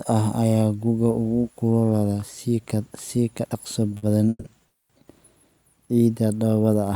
ah ayaa guga uga kululaada si ka dhaqso badan ciidda dhoobada